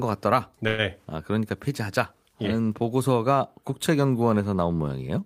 것 같더라. 네. 아, 그러니까 폐지하자. 하는 예. 보고서가 국책연구원에서 나온 모양이에요.